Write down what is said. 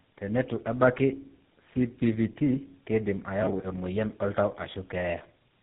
Tenatu ebaki CPVT keidim ayau emoyian oltau ashu keyaa.